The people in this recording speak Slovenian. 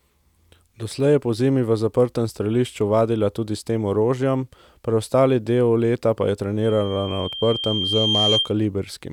Doslej je pozimi v zaprtem strelišču vadila s tem orožjem, preostali del leta pa je trenirala na odprtem z malokalibrskim.